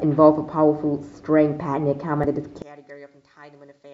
involve a powerful straying partner come under the category of entitlement